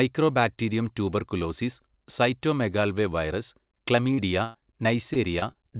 mycobacterium tuberculosis, cytomegalovirus, chlamydia, neisseria,